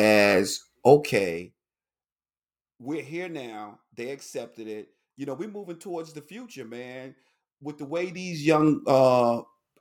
as okay, we're here now. They accepted it. You know, we're moving towards the future, man. With the way these young, uh, I'm